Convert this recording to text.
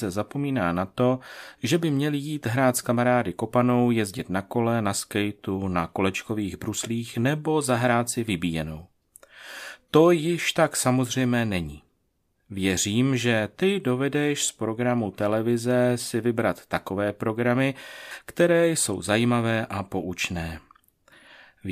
zapomíná na to, že by měli jít hrát s kamarády kopanou, jezdit na kole, na skateu, na kolečkových bruslích nebo zahrát si vybíjenou. To již tak samozřejmě není. Věřím, že ty dovedeš z programu televize si vybrat takové programy, které jsou zajímavé a poučné.